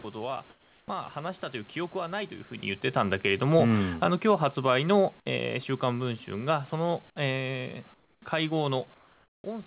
ことは、まあ、話したという記憶はないというふうに言ってたんだけれども、うん、あの今日発売の、えー、週刊文春がその、えー、会合の音